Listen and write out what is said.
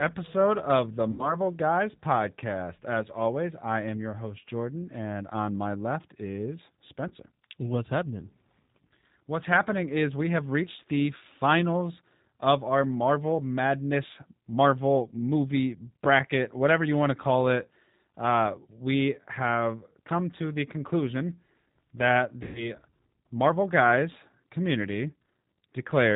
episode of the Marvel Guys podcast. As always, I am your host, Jordan, and on my left is Spencer. What's happening? What's happening is we have reached the finals of our Marvel Madness, Marvel movie bracket, whatever you want to call it. Uh, we have come to the conclusion that Marvel Guys community declares